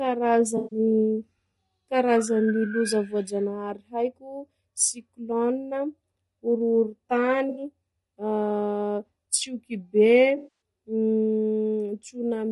Karazagny karazagny loza voajanahary haiko: cyclone, horohoron-tany, tsioky be, tsunami.